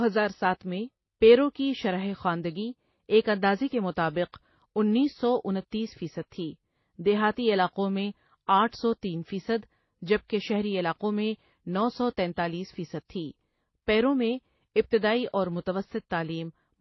ہزار ساتھ میں پیرو کی شرح خواندگی ایک اندازے کے مطابق انیس سو انتیس فیصد تھی دیہاتی علاقوں میں آٹھ سو تین فیصد جبکہ شہری علاقوں میں نو سو تینتالیس فیصد تھی پیرو میں ابتدائی اور متوسط تعلیم